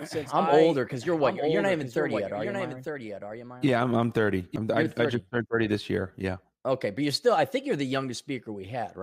since I I'm older, because you're what you're, you're, not even 30 yet, are you, Myron? Yeah, I'm I'm 30. I'm I, I just turned 30 this year. Yeah. Okay, but you're still I think you're the youngest speaker we had,